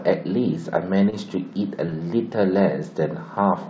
at least I managed to eat A little less than half